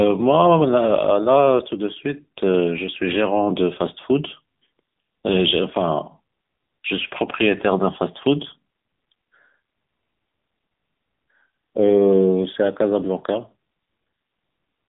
moi, là, là, tout de suite, euh, je suis gérant de fast-food. Et j'ai- Enfin, je suis propriétaire d'un fast-food. Euh, c'est à Casablanca.